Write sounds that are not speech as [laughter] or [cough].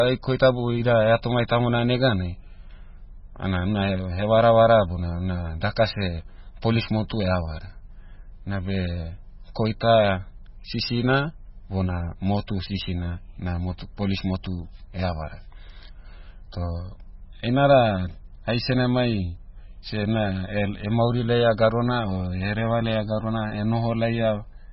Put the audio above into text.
ai koitabu ida eatomai tamona neganai, ana una he- hevaravara bona una dakase, polis motu ehavara. Nabe, koita sisina, bona motu sisina, na motu- polis motu ehavara. Toh, einada, ai senemai, seh na, el- emauri laia gadona o [hesitation] hereva laia gadona [hesitation] noho laia,